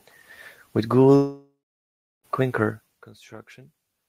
With glued clinker construction,